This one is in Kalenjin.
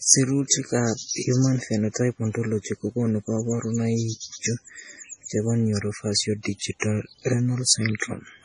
Sirutikab Human Phenotype Ontology kokonu koborunoikchu chebo Neurofaciodigitorenal syndrome.